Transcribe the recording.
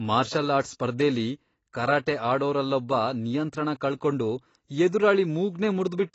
marshal arts ಸ್ಪರ್ಧೆಲಿ karate ಆಡೋರಲ್ಲೊಬ್ಬ ನಿಯಂತ್ರಣ ಕಳ್ಕೊಂಡು ಎದುರಾಳಿ ಮೂಗ್ನೇ ಮುರ್ದ್ಬಿಟ್ಟ,